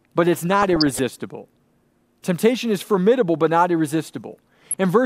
but it's not irresistible. Temptation is formidable, but not irresistible. In